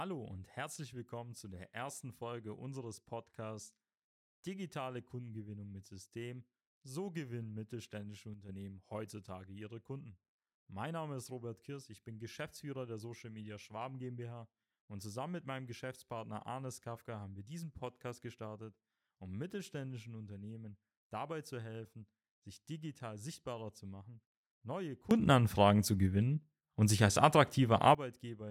Hallo und herzlich willkommen zu der ersten Folge unseres Podcasts Digitale Kundengewinnung mit System. So gewinnen mittelständische Unternehmen heutzutage ihre Kunden. Mein Name ist Robert Kirs, ich bin Geschäftsführer der Social Media Schwaben GmbH und zusammen mit meinem Geschäftspartner Arnes Kafka haben wir diesen Podcast gestartet, um mittelständischen Unternehmen dabei zu helfen, sich digital sichtbarer zu machen, neue Kundenanfragen zu gewinnen und sich als attraktiver Arbeitgeber